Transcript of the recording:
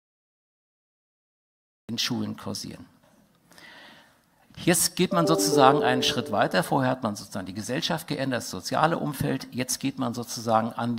den Schulen kursieren. Jetzt geht man sozusagen einen Schritt weiter. Vorher hat man sozusagen die Gesellschaft geändert, das soziale Umfeld. Jetzt geht man sozusagen an